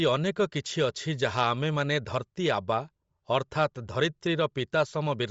ଅନେକ କିଛି ଅଛି ଯାହା ଆମେମାନେ ଧର୍‌ତୀଆବା ଅର୍ଥାତ୍ ଧରିତ୍ରୀର ପିତାସମ